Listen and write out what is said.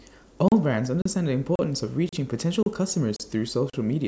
all brands understand the importance of reaching potential customers through social media